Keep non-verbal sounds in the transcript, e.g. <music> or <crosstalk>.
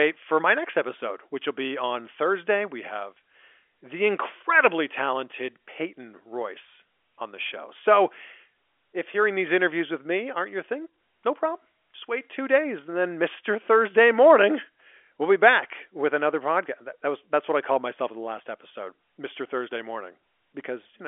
wait for my next episode, which will be on Thursday. We have the incredibly talented Peyton Royce on the show. So if hearing these interviews with me aren't your thing, no problem. Just wait two days and then <laughs> Mr. Thursday morning. We'll be back with another podcast. That, that was that's what I called myself in the last episode, Mr. Thursday morning, because you